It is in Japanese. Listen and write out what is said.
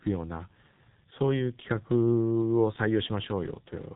くようなそういう企画を採用しましょうよという